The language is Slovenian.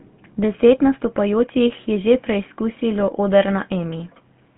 Deset nastopajočih je že preizkusilo oder na Emi.